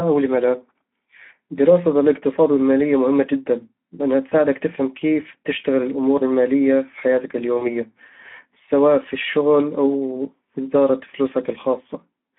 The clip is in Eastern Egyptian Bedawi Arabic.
أو لِمَ لا؟ دراسة الاقتصاد والمالية مهمة جدًا، لأنها تساعدك تفهم كيف تشتغل الأمور المالية في حياتك اليومية، سواء في الشغل أو إدارة فلوسك الخاصة